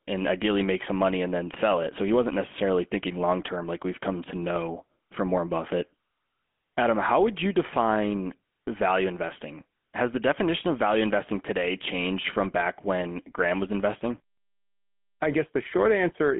and ideally make some money and then sell it. So he wasn't necessarily thinking long term like we've come to know from Warren Buffett. Adam, how would you define value investing? Has the definition of value investing today changed from back when Graham was investing? I guess the short answer